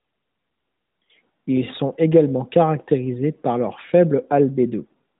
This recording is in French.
Ils sont également caractérisés par leur faible albédo.